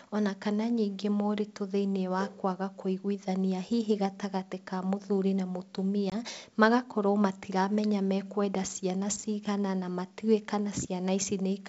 o na kana ningĩ moritũ thĩiniĩ wa kũaga kũiguithania hihi gatagatĩ ka mũthuri na mũtumia, magakorwo matiramenya mekwenda ciana cigana na matiuĩ kana ciana ici